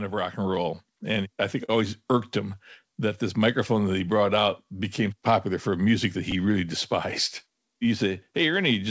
of rock and roll, and I think always irked him that this microphone that he brought out became popular for music that he really despised. You say, "Hey Ernie, did you